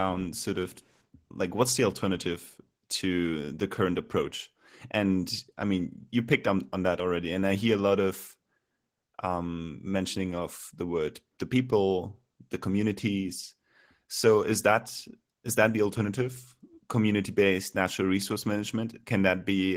down sort of like what's the alternative to the current approach? And I mean, you picked on, on that already, and I hear a lot of um, mentioning of the word the people, the communities. So is that is that the alternative? Community based natural resource management can that be